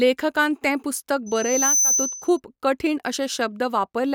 लेखकान तें पुस्तक बरयलां तातूंत खूब कठीण अशें शब्द वापरल्यात